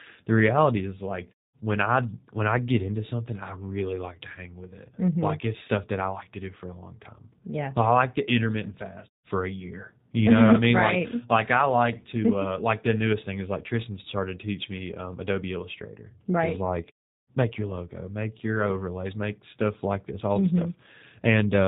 the reality is like – when I when I get into something, I really like to hang with it. Mm-hmm. Like it's stuff that I like to do for a long time. Yeah, I like to intermittent fast for a year. You know what I mean? right. Like like I like to uh, like the newest thing is like Tristan started to teach me um, Adobe Illustrator, right. which is like make your logo, make your overlays, make stuff like this, all this mm-hmm. stuff. And uh,